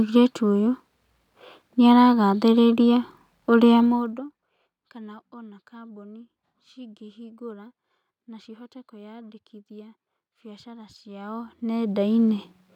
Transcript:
Mũirĩtu ũyũ, nĩaragathĩrĩria ũrĩa mũndũ, kana ona kambuni cingĩhingũra, na cihote kwiyandĩkithia biacara ciao nendainĩ.